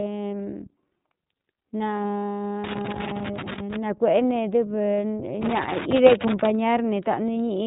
na nakuēꞌé ne dɨv ñaꞌ idé kumpañar ne taꞌnɨ